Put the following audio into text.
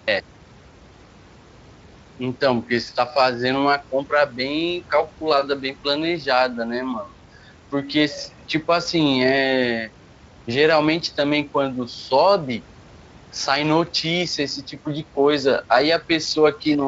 Então, porque você tá fazendo uma compra bem calculada, bem planejada, né, mano? Porque, tipo assim, é... geralmente também quando sobe. sai notícia, esse tipo de coisa. Aí a pessoa que